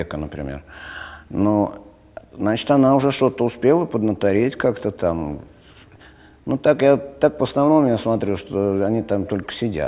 например, но, значит, она уже что-то успела поднатореть как-то там, ну, так я так в основном я смотрю, что они там только сидят